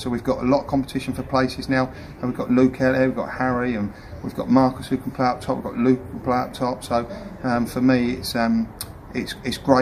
so we've got a lot of competition for places now. And we've got Luke out there, we've got Harry, and we've got Marcus who can play up top, we've got Luke who can play up top. So um, for me, it's, um, it's, it's great